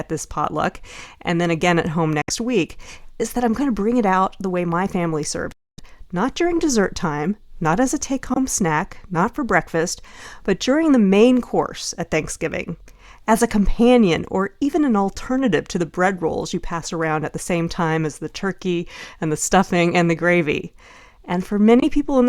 at this potluck, and then again at home next week, is that I'm going to bring it out the way my family serves Not during dessert time, not as a take home snack, not for breakfast, but during the main course at Thanksgiving as a companion or even an alternative to the bread rolls you pass around at the same time as the turkey and the stuffing and the gravy. And for many people in